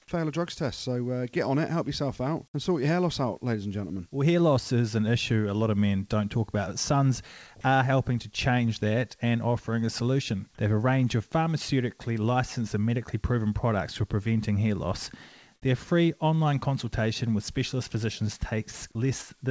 fail a drugs test. So uh, get on it, help yourself out, and sort your hair loss out, ladies and gentlemen. Well, hair loss is an issue a lot of men don't talk about. Sons are helping to change that and offering a solution. They have a range of pharmaceutically licensed and medically proven products for preventing hair loss. Their free online consultation with specialist physicians takes less